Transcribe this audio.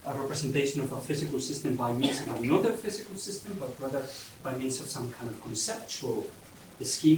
a representation of a physical system by means of another physical system, but rather by means of some kind of conceptual schema.